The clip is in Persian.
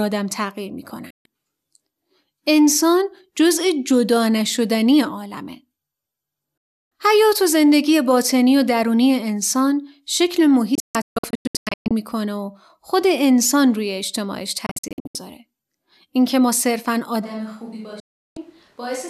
تغییر میکنن. انسان جزء جدا نشدنی عالمه. حیات و زندگی باطنی و درونی انسان شکل محیط اطرافش رو تعیین میکنه و خود انسان روی اجتماعش تاثیر میذاره. اینکه ما صرفا آدم خوبی باشیم باعث